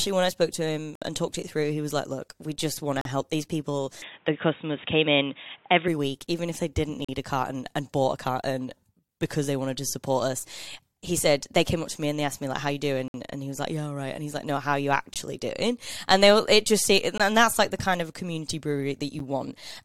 when I spoke to him and talked it through, he was like, look, we just want to help these people. The customers came in every week, even if they didn't need a carton and bought a carton because they wanted to support us he said they came up to me and they asked me like how you doing and he was like yeah all right and he's like no how you actually doing and they will it just see and that's like the kind of community brewery that you want